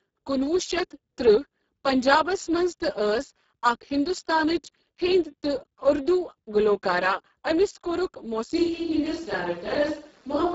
کُنوُہ شیتھ ترٛہ پنجابس مَنٛز تہِ أس اَکھ ہندوستانچ ہندی تہِ اُردوٗ گلوکارہ امس کورُکھ موٗسیٖقی ہٕنٛدِس ڈائریکٹرس محمد